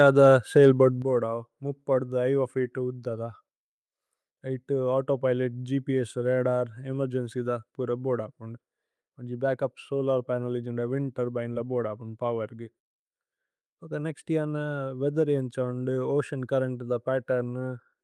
Sailboard ബോഅര്ദ മുപ്പധ। ഏവ ഫീതു ഉദ്ധദ ഏഇത്തു ഔതോപിലോത്, ഗ്പ്സ്, രദര്। ഏമേര്ഗേന്ച്യ്ദ പൂര ബോഅര്ദ അപ്നു മന്ജി ബച്കുപ്। സോലര് പനേലി ജിന്ദ വിന്ദ് തുര്ബിനേ ല ബോഅര്ദ। അപ്നു പോവേര് ഗി മക നേക്സ്ത് യന വേഅഥേര് യന്ഛ। വന്ദു ഓചേഅന് ചുര്രേന്ത് ദ പത്തേര്ന്